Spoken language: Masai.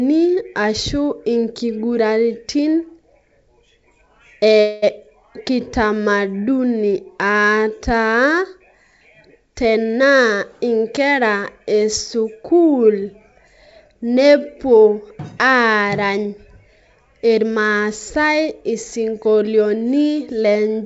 ashu inkiguraniti eutamaduni ataa tenaa inkera esukul nepuo arany irmaasae isinkolioni